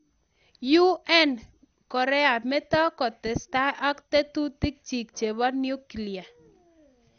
UN: Korea meto kotesetai ak tetutikchik chebo nuklia